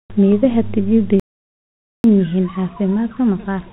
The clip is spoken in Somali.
Midhaha tikidhiga yihiin caafimaadka maqaarka.